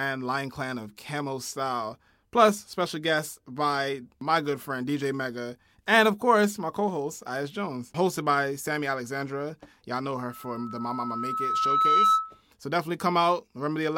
and Lion Clan of Camo Style plus special guests by my good friend DJ Mega, and of course my co-host Is Jones, hosted by Sammy Alexandra. Y'all know her from the My Mama Make It showcase. So definitely come out November the